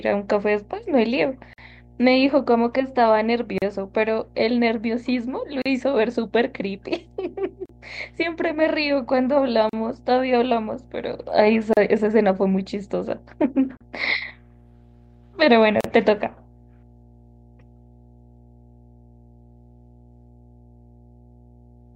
a un café después, no hay lío. Me dijo como que estaba nervioso, pero el nerviosismo lo hizo ver súper creepy. Siempre me río cuando hablamos, todavía hablamos, pero ahí esa, esa escena fue muy chistosa. Pero bueno, te toca.